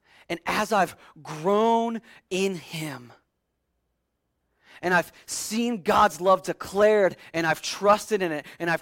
And as I've grown in him, and I've seen God's love declared and I've trusted in it and I've